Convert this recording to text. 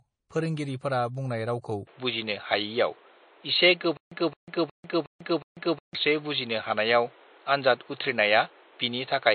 फोरोंगिरिफोरा बुंनाय रावखौ बुजिनो हायिआव इसे गोब्राब उनफारसे बुजिनो हानायआव आनजाद उथ्रिनाया बिनि थाखाय